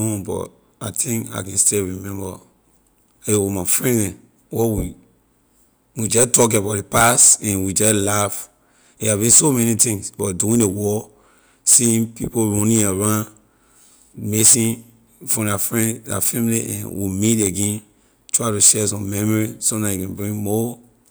long but I think I can still remember it was with my friend neh wor we we just talk about the pass and we just laugh it has been so many things like doing the war seeing people running around missing from la friend la family and we meet again try to share some memory sometime a can bring more